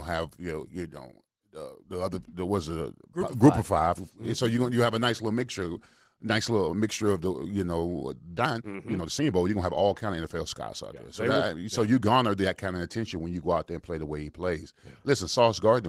have you know you Know, the, the other there was a group, of, group five. of five, so you you have a nice little mixture nice little mixture of the you know those shine, mm-hmm. you know the Senior Bowl, you're gonna have all kind of NFL scouts out yeah, there. So that, will, so yeah. you garner that kind of attention when you go out there and play the way he plays. Yeah. Listen, Sauce Gardner